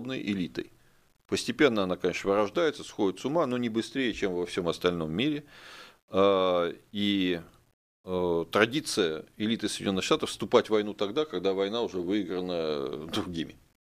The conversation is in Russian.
элитой. Постепенно она, конечно, вырождается, сходит с ума, но не быстрее, чем во всем остальном мире. А, и э, традиция элиты Соединенных Штатов вступать в войну тогда, когда война уже выиграна другими.